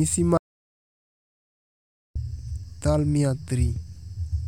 ranyisi mag microphthalmia 3?